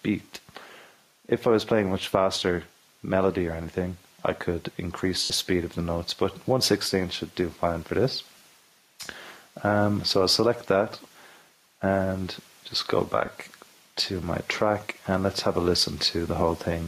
beat. If I was playing much faster melody or anything, I could increase speed of the notes, but 116 should do fine for this. Um, so I'll select that and just go back to my track and let's have a listen to the whole thing.